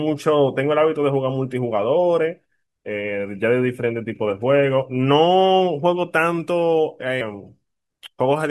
mucho, tengo el hábito de jugar multijugadores, eh, ya de diferentes tipos de juegos. No juego tanto eh, juegos de